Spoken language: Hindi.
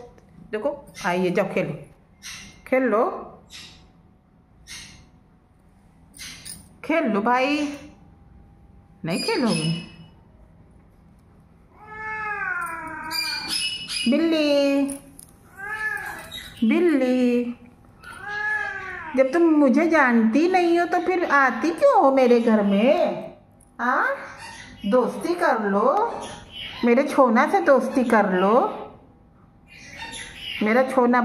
देखो आइए जाओ खेलो खेल लो खेल लो भाई नहीं खेलोगे बिल्ली बिल्ली जब तुम मुझे जानती नहीं हो तो फिर आती क्यों हो मेरे घर में आ दोस्ती कर लो मेरे छोना से दोस्ती कर लो मेरा छोना